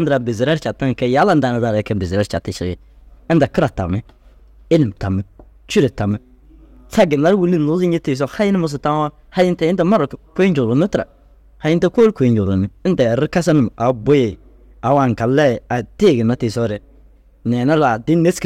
ndiraa bizira ru cattuŋa kee yala ndaa na zal ai kee ru bizira ru catušira yi. Inda kira tammi ilim tammi cûru tammi ta ginna ru ŋûlli nuuzu ncii tiisoo hayin musu taŋoo hayin te inta marra du inta kui ncugurunni tira. Hayin te kôoli kui cugurunni. Inta erri kisar numa au bu- i au aŋkalle i addi i ginna tiisoore neere lau addii ru nêski